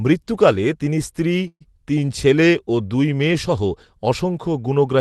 মৃত্যুকালে তিনি স্ত্রী, তিন ছেলে ও দুই মেয়েসহ অসংখ্য গুণগ্রাহী